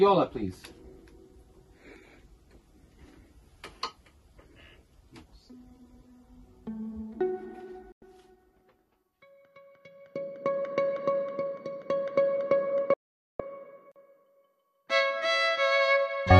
viola, please?